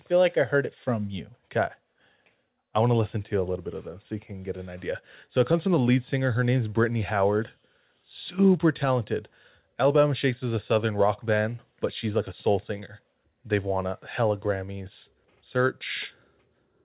feel like I heard it from you. Okay. I want to listen to a little bit of them so you can get an idea. So it comes from the lead singer. Her name's Brittany Howard. Super talented. Alabama Shakes is a southern rock band, but she's like a soul singer. They've won a hella Grammys. Search